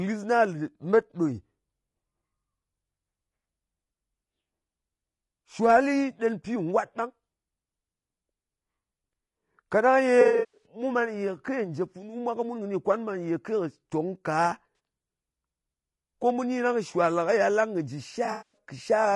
lɨs na lèmet ɗo nyɨ, shuwali ɗen pi nwat ɓang. Kàɗang ye mu man ye kɨ ke njèp funu mwa, ko mun kɨni kwan mu man ye kɨ ke kɨ tong ka, ko mu ni ɗang shuwal ɗa kɨ yal ɗang kɨ jɨ sha, kɨ sha